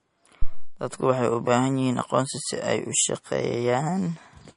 Dadku waxay u baahan yihiin aqoonsi ay ku shaqeeyaan.